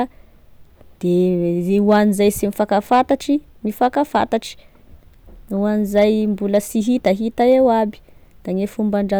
de hoan'izay sy mifankafantatry mifankafantatry, hoan'izay mbola sy hita hita eo aby, de gny fomban-draza